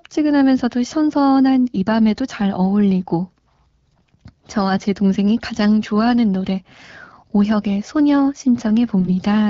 후덥지근하면서도 선선한 이 밤에도 잘 어울리고 저와 제 동생이 가장 좋아하는 노래 오혁의 소녀 신청해 봅니다라고